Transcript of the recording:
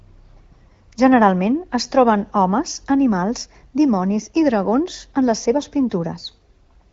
Generalment es troben homes, animals, dimonis i dragons en les seves pintures.